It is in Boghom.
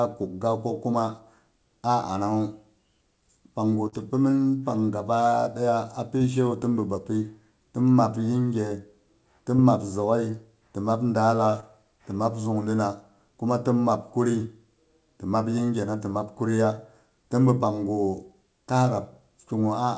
kuk ga ko kuma a anang hu pangu ti pi mhin pang, gaba ɗaya pishewu tin bi bapi tin mab yinge tin mab zoghai, ti mab əaala ti mab zungolina kuma tin mab kuri ti mab yinge na ti mab kuriya tin bi pang gu ta rab ki gu a